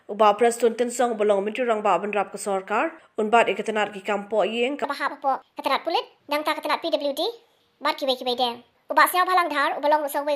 ba preston ten song bolong mitu rang ba ban rap ka sarkar un bat ikatanar ki kampo yeng ka ba hap po pulit dang ta katanat pwd bar ki wei ki wei de u ba syaw bhalang dhar u bolong ru so wei